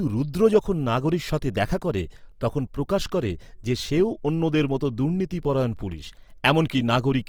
রুদ্র যখন নাগোরির সাথে দেখা করে, তখন প্রকাশ করে যে, সেও অন্যদের মতো দুর্নীতি পরায়ণ পুলিশ। এমনকি, নাগোরি